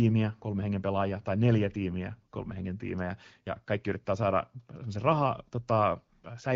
tiimiä, kolme hengen pelaajia tai neljä tiimiä, kolme hengen tiimejä ja kaikki yrittää saada sen raha tota,